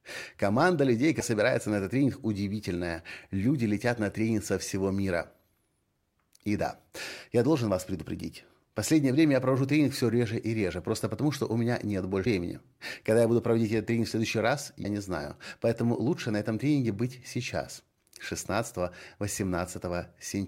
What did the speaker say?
Команда людей, собирается на этот тренинг, удивительная. Люди летят на тренинг со всего мира. И да, я должен вас предупредить. Последнее время я провожу тренинг все реже и реже, просто потому, что у меня нет больше времени. Когда я буду проводить этот тренинг в следующий раз, я не знаю. Поэтому лучше на этом тренинге быть сейчас, 16-18